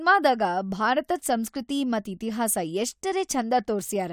ಸಿನ್ಮಾದಾಗ ಭಾರತದ್ ಸಂಸ್ಕೃತಿ ಮತ್ತ್ ಇತಿಹಾಸ ಎಷ್ಟರೆ ಛಂದ ತೋರ್ಸ್ಯಾರ.